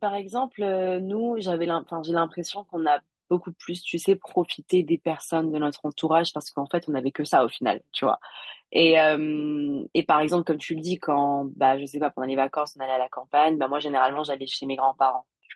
par exemple, euh, nous, j'avais l'im- enfin, j'ai l'impression qu'on a beaucoup plus, tu sais, profité des personnes de notre entourage parce qu'en fait, on n'avait que ça au final, tu vois. Et, euh, et par exemple, comme tu le dis, quand, bah, je sais pas, pendant les vacances, on allait à la campagne, bah, moi, généralement, j'allais chez mes grands-parents. tu